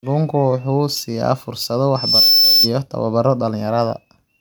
Kalluunku waxa uu siiyaa fursado waxbarasho iyo tababaro dhalinyarada.